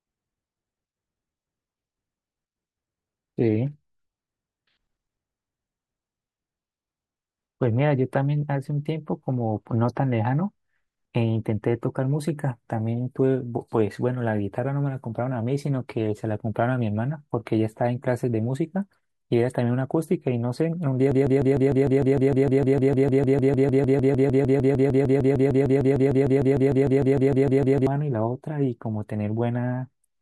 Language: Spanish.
Sí. Pues mira, yo también hace un tiempo, como no tan lejano, E intenté tocar música, también tuve, bu- pues bueno, la guitarra no me la compraron a mí, sino que se la compraron a mi hermana, porque ella estaba en clases de música y era también una acústica y no sé, un día mano y la otra y como tener buena,